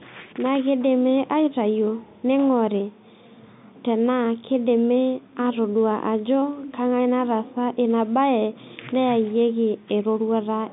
naa kidimi aitayu ning'ore tenaa kidimi atodua ajo kang'ae nataasa ina baye neyayieki eroruata